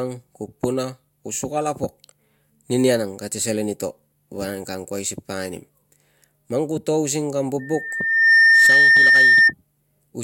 ku puna ku sukal a pok, ninia nang kate selen i to woiang ka angkuai si pakangai nim. Man ku to using kam vubuk, sang pulakai